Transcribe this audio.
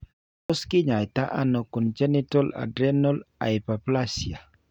Tos' kiny'aito nano congenital adrenal hyperplasia?